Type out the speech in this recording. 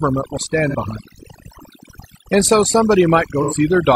government will stand behind. And so somebody might go see their